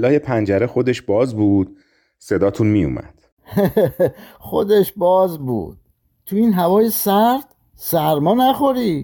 لای پنجره خودش باز بود صداتون میومد خودش باز بود تو این هوای سرد سرما نخوری